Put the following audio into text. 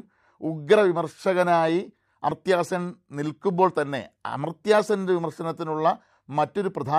ഉഗ്ര വിമർശകനായി അമർത്യാസൻ നിൽക്കുമ്പോൾ തന്നെ അമർത്യാസൻ്റെ വിമർശനത്തിനുള്ള മറ്റൊരു